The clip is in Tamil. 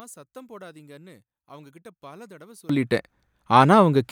சத்தம் போடாதீங்கனு அவங்ககிட்ட பல தடவ சொல்லிட்டேன், ஆனா அவங்க